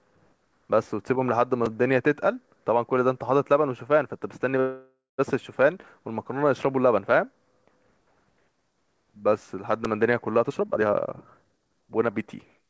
بس وتسيبهم لحد ما الدنيا تتقل طبعا كل ده انت حاطط لبن وشوفان فانت مستني بس الشوفان والمكرونة يشربوا اللبن فاهم بس لحد ما الدنيا كلها تشرب بعدها بونا بيتي